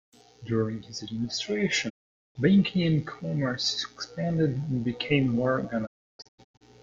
During his administration, banking and commerce expanded and became more organized.